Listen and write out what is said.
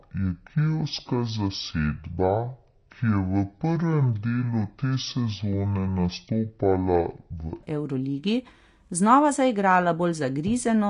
je kijevska zasedba, ki je v prvem delu te sezone nastopala v evroligi, znova zaigrala bolj zagrizeno